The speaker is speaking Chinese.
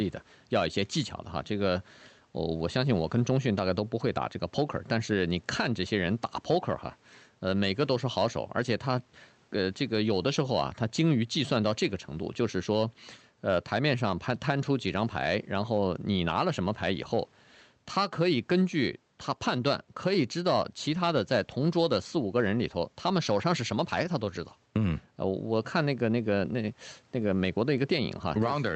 力的，要一些技巧的哈。这个我我相信我跟中迅大概都不会打这个 poker，但是你看这些人打 poker 哈。呃，每个都是好手，而且他，呃，这个有的时候啊，他精于计算到这个程度，就是说，呃，台面上摊摊出几张牌，然后你拿了什么牌以后，他可以根据他判断，可以知道其他的在同桌的四五个人里头，他们手上是什么牌，他都知道。嗯，呃，我看那个那个那那个美国的一个电影哈，Rounders，